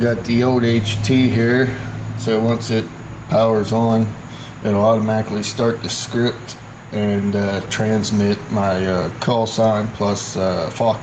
got the old HT here, so once it powers on, it'll automatically start the script and uh, transmit my uh, call sign plus uh, Fox